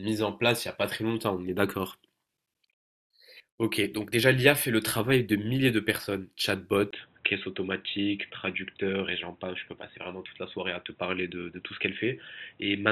mise en place il n'y a pas très longtemps, on est d'accord. Ok, donc déjà l'IA fait le travail de milliers de personnes. Chatbot, caisse automatique, traducteur et j'en passe. Je peux passer vraiment toute la soirée à te parler de, de tout ce qu'elle fait. Et